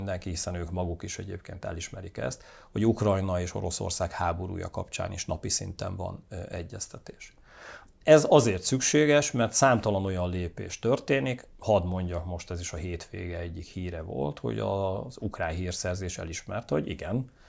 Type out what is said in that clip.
mindenki, hiszen ők maguk is egyébként elismerik ezt, hogy Ukrajna és Oroszország háborúja kapcsán is napi szinten van egyeztetés. Ez azért szükséges, mert számtalan olyan lépés történik, hadd mondjak most, ez is a hétvége egyik híre volt, hogy az ukrán hírszerzés elismert, hogy igen,